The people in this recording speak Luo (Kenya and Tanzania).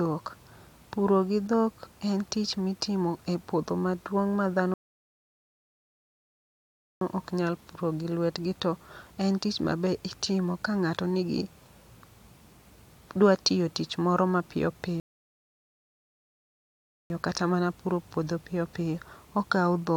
dhok. Puro gi dhok en tich mitimo e puodho maduong' ma dhano ok nyal puro gi lwetgi. To en tich ma be itimo ka ng'ato nigi, dwa tiyo tich moro ma piyo piyo. Kata mana puro puodho piyo piyo, okawo dhok